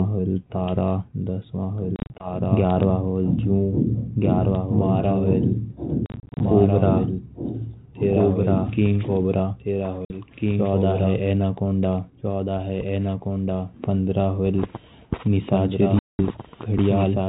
Cobra, anaconda, बिच्छू, बोआ।